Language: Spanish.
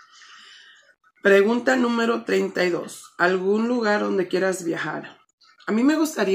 Pregunta número 32. ¿Algún lugar donde quieras viajar? A mí me gustaría